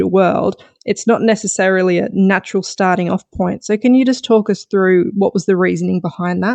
world, it's not necessarily a natural starting off point. So can you just talk us through what was the reasoning behind that?